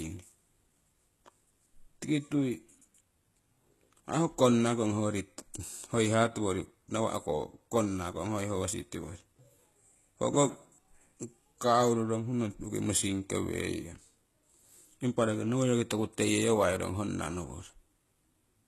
buini. Tiki tui aii ho konnakong hoi ha tiwori nawa'ko konnakong ho hosi tiwori. Ho koh cow roronguhnong tu'ki musinke weiyong, impah roki nowori roki toku toyewairong honna nowori